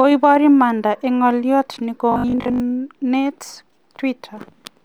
Koiboor imandat en ngoliot neng'oindet Twitter.